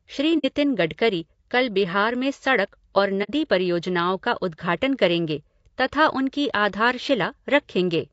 श्री नितिन गडकरी कल बिहार में सड़क और नदी परियोजनाओं का उदृघाटन करेंगे तथा उनकी आधारशिला रखेंगे।